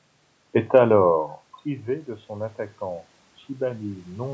est alors privé de son attaquant Shabani